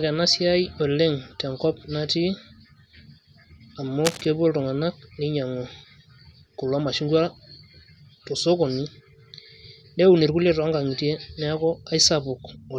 ena siai leng tenkop natii, amu kepuo iltunganak ninyiangu kulo mashungwa te sokoni, neun irkulie too nkang'itie neeku keisapuk